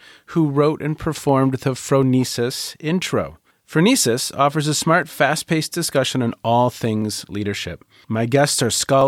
who wrote and performed the Phronesis intro. Phronesis offers a smart, fast paced discussion on all things leadership. My guests are scholars